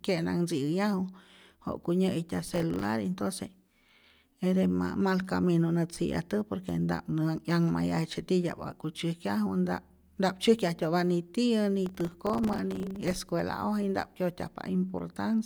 kye'nanhtzi'yaju ja'ku nya'ijtyaj celular, entonce jete ma mal camino nä tzi'yajtäj, por que nta'p nä manh 'yanhmayaje jejtzye titya'p wa'ku tzyäjkyaju, nta'p nta'p tzyäjkyajtyo'pa nitiyä, ni täjkojmä ni escuela'oji nta'p kyojtyajpa importancia.